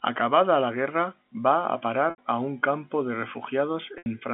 Acabada la guerra va a parar a un campo de refugiados en